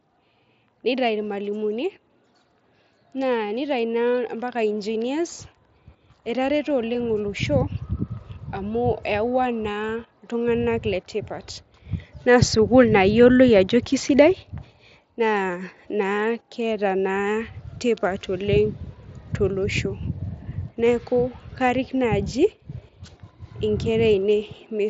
, nitai naa ampaka engineers , etareto oleng olosho amu eyawua naa iltunganak letipat naa sukuul nayioloi ajo kisidai na naa keeta naa tipat oleng tolosho. Neku karik naji inkera ainei